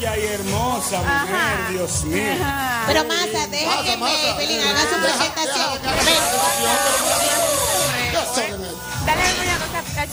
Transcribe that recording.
Pero más deja que haga su presentación. Dale a este